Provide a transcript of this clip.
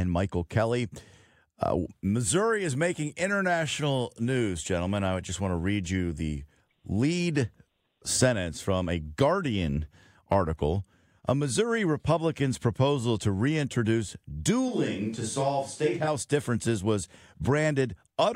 and Michael Kelley. Uh, Missouri is making international news, gentlemen. I just want to read you the lead sentence from a Guardian article a Missouri Republican's proposal to reintroduce dueling to solve state house differences was branded utter